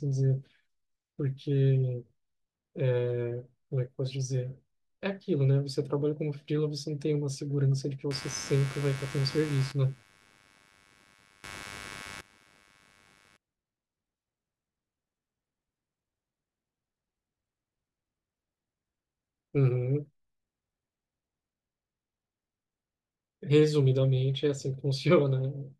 dizer, porque É, como é que eu posso dizer? É aquilo, né? Você trabalha como freela, você não tem uma segurança de que você sempre vai estar tendo serviço, né? Uhum. Resumidamente, é assim que funciona, né?